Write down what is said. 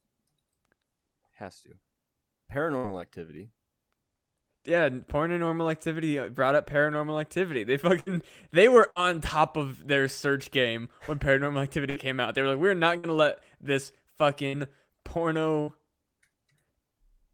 Has to. Paranormal activity. Yeah, porn normal activity uh, brought up paranormal activity. They fucking they were on top of their search game when paranormal activity came out. They were like, we're not gonna let this fucking porno.